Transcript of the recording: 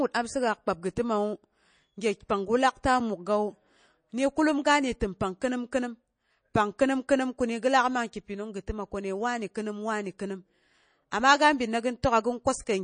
wu amsgak kpab gi təmawu gya panggu laak ta mukgawu nikullum ga de təm pang kɨnim kɨnam, pang kɨnun- kɨnum ku de gilaak man ki pinung gi təma ko de wani kɨnum wani kɨnum. Amma gabin gin tək'a gin kwas, kəi